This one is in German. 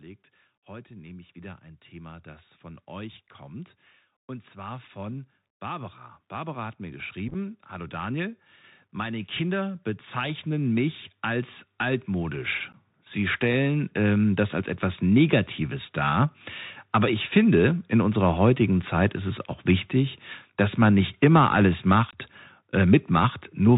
überlegt, heute nehme ich wieder ein Thema, das von euch kommt. Und zwar von Barbara. Barbara hat mir geschrieben, hallo Daniel, meine Kinder bezeichnen mich als altmodisch. Sie stellen ähm, das als etwas Negatives dar. Aber ich finde, in unserer heutigen Zeit ist es auch wichtig, dass man nicht immer alles macht, äh, mitmacht, nur